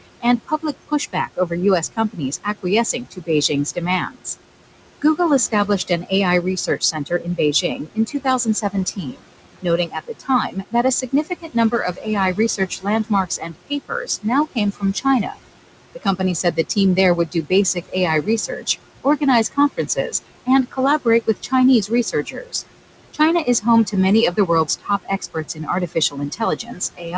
and public pushback over U.S. companies acquiescing to Beijing's demands. Google established an AI research center in Beijing in 2017, noting at the time that a significant number of AI research landmarks and papers now came from China. The company said the team there would do basic AI research, organize conferences, and collaborate with Chinese researchers. China is home to many of the world's top experts in artificial intelligence, AI,